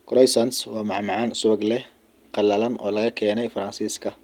Croissants waa macmacaan subag leh, qalalan oo laga keenay Faransiiska.